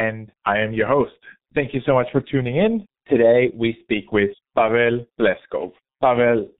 and I am your host. Thank you so much for tuning in. Today, we speak with Pavel Pleskov. Pavel